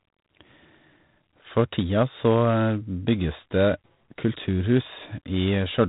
For tida så bygges det kulturhus i Stjørdalen.